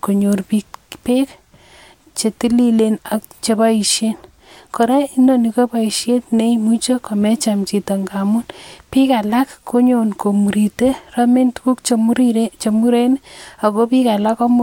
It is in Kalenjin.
konyor biik beek chetililen ak cheboisien kora inoni ko boisiet neimuche komecham chito amun biik alak konyon komurite romen tuguk chemuren ako biik alak komuch